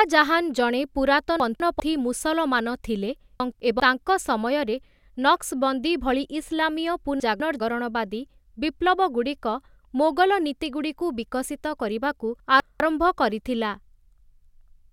ଜାହାନ୍ ଜଣେ ପୁରାତନପନ୍ଥୀ ମୁସଲମାନ ଥିଲେ ଏବଂ ତାଙ୍କ ସମୟରେ 'ନକ୍ସ୍‌ବନ୍ଦୀ' ଭଳି ଇସଲାମୀୟ ପୁନର୍ଜାଗରଣବାଦୀ ବିପ୍ଲବଗୁଡ଼ିକ ମୋଗଲ ନୀତିଗୁଡ଼ିକୁ ବିକଶିତ କରିବାକୁ ଆରମ୍ଭ କରିଥିଲା ।